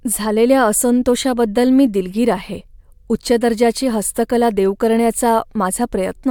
झालेल्या असंतोषाबद्दल मी दिलगीर आहे, उच्च दर्जाची हस्तकला देऊ करण्याचा माझा प्रयत्न